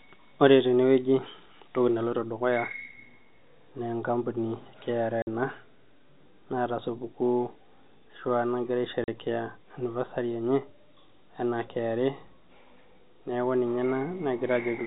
ore tenewueji entoki naloito dukuya naa enkampuni e KRA ena naata supukuu ashu aa nagira aisherekea anniversary enye enaa KRA neeku ninye ena negira aajoki